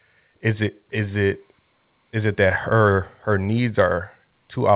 is it is it is it that her her needs are too